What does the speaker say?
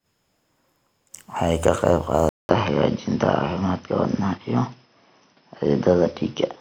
Waxay ka qaybqaadataa hagaajinta caafimaadka wadnaha iyo xididdada dhiigga.